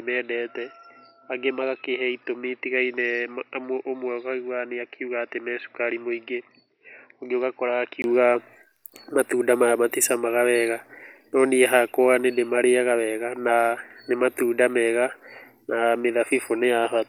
matimendete, angĩ magakĩhe itũmi itigaine, ũmwe ngaigu akiuga atĩ me cukari mũingĩ, ũngĩ ũgakora akiuga matunda maya maticamaga wega. No niĩ hakwa nĩ ndĩmarĩaga wega na nĩ matunda mega na mĩthabibũ nĩ ya bata